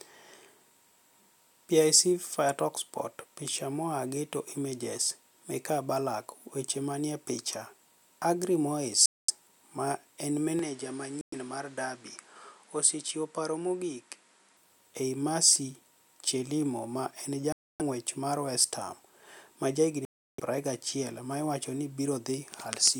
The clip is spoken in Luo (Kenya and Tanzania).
(Pic via Talksport) Picha moa Getty Images, Micae Ballack weche maniie picha, Agry Moes ma eni mani eja maniyieni mar Derby, osechiwo paro mogik ni e Marcy Chelimo ma eni janig'wech mar West Ham, ma jahiginii 21 ma iwacho nii biro dhi Hull